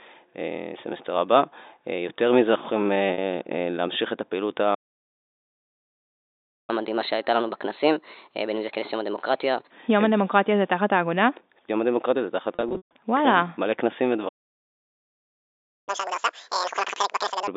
אה, סמסטר הבא. אה, יותר מזה, אנחנו יכולים אה, אה, להמשיך את הפעילות המדהימה שהייתה לנו בכנסים, אה, בין אם זה כנס יום הדמוקרטיה. יום אה, הדמוקרטיה זה תחת האגודה? יום הדמוקרטיה זה תחת האגודה. וואלה. כן, מלא כנסים ודברים שהאגודה עושה. אה, אנחנו יכולים לקחת חלק בכנס הגדול